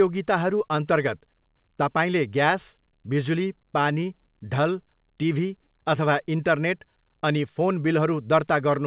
उपयोगिताहरू अन्तर्गत तपाईँले ग्यास, बिजुली, पानी, ढल, टिभी अथवा इन्टरनेट, अनि फोन बिलहरू दर्ता